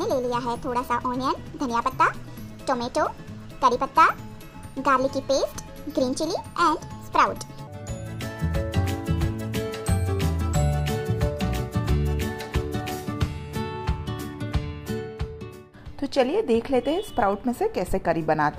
ले लिया है थोड़ा सा ऑनियन धनिया पत्ता टोमेटो करी पत्ता गार्लिक की paste green chilli and sprout. तो चलिए देख लेते हैं स्प्राउट में से कैसे करी बनाते